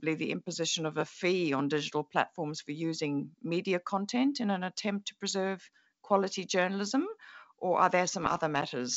the imposition of a fee on digital platforms for using media content in an attempt to preserve quality journalism, or are there some other matters